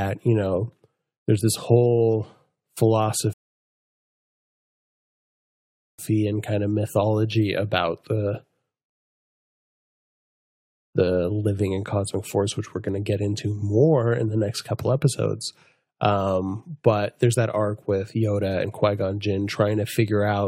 you know, there's this whole philosophy and kind of mythology about the the living and cosmic force, which we're going to get into more in the next couple episodes. Um, but there's that arc with Yoda and Qui Gon Jinn trying to figure out